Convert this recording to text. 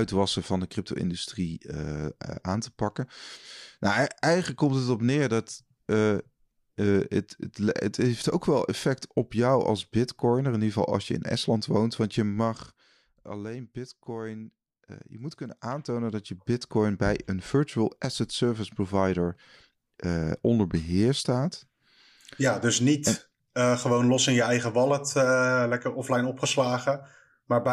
uitwassen van de crypto-industrie eh, eh, aan te pakken. Nou, e-, eigenlijk komt het op neer dat eh, het, het, heeft ook wel effect op jou als bitcoiner. In ieder geval als je in Estland woont. Want je mag alleen bitcoin. je moet kunnen aantonen dat je bitcoin bij een virtual asset service provider onder beheer staat. Ja, dus niet gewoon los in je eigen wallet, lekker offline opgeslagen maar bij